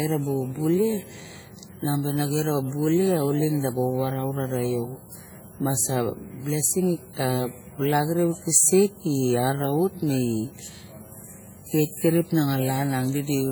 bure nang banging bule long bana buvarait io masa blessing ula xirip kisip tubuna